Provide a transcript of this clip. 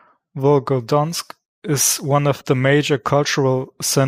Volgodonsk is one of the major cultural